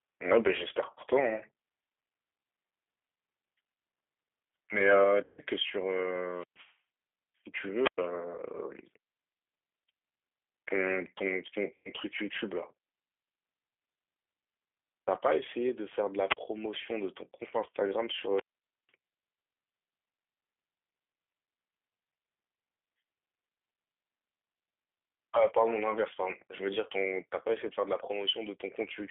Ouais, ben j'espère pour toi. hein. Mais euh, que sur, euh, si tu veux. euh, ton, ton, ton, truc YouTube là. T'as pas essayé de faire de la promotion de ton compte Instagram sur Ah, pardon, l'inverse, pardon. Je veux dire, ton, t'as pas essayé de faire de la promotion de ton compte YouTube